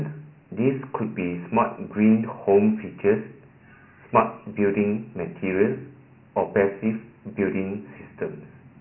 these could be smart green home features smart building materials or passive building systems